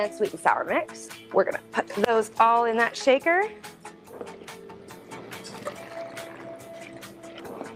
sweet and sour mix. We're gonna put those all in that shaker. It